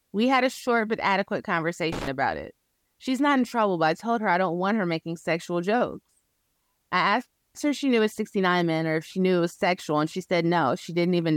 We had a short but adequate conversation about it. She's not in trouble, but I told her I don't want her making sexual jokes. I asked her if she knew it was 69 men or if she knew it was sexual, and she said no, she didn't even